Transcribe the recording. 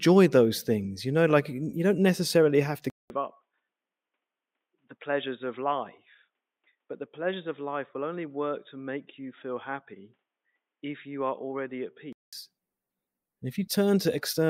enjoy those things. You know, like you don't necessarily have to give up the pleasures of life but the pleasures of life will only work to make you feel happy if you are already at peace. And if you turn to external